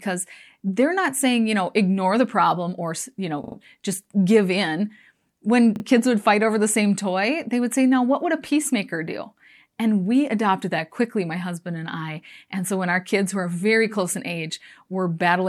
because they're not saying, you know, ignore the problem or, you know, just give in. When kids would fight over the same toy, they would say, now what would a peacemaker do? And we adopted that quickly, my husband and I. And so when our kids who are very close in age were battling